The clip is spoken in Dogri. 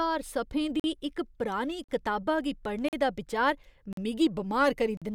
ज्हार सफें दी इक पुरानी कताबा गी पढ़ने दा बिचार मिगी बमार करी